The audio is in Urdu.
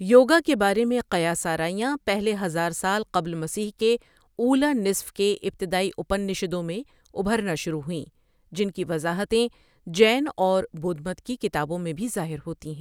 یوگا کے بارے میں قیاس آرائیاں پہلے ہزار سال قبل مسیح کے اولی نصف کے ابتدائی اپنشدوں میں ابھرنا شروع ہوئیں، جن کی وضاحتیں جین اور بدھ مت کی کتابوں میں بھی ظاہر ہوتی